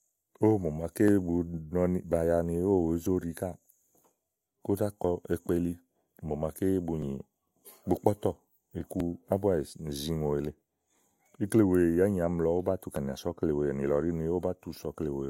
ówò mò màa bu ɖàa ya ni óò wòó zóɖi káà kò za kɔ ekpelí mò màaké bu nyì, bu kpɔ̀tɔ̀ iku, ábua èzì ùŋò èle ikle wèe yìi ányi àámi lɔ ówó bàa tu kɛ̀nìà so ɔ̀kle wèeè nìlɔ ɖí ni ówó bá tu sò ɔkle wèe